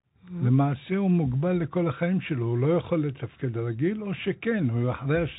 למעשה הוא מוגבל לכל החיים שלו, הוא לא יכול לתפקד רגיל, או שכן, הוא אחרי